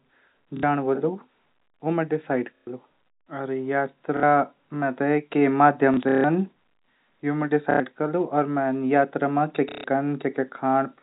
जाण होलू ऊ मै डिसाडिड कलू यात्रा मिन कै माध्यम से कन यू मी डिसाडिड कन यात्रा मा किकि कन कि की खांण